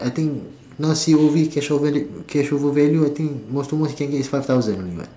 I think now C_O_V cash over value cash over value I think most to most he can get is five thousand only [what]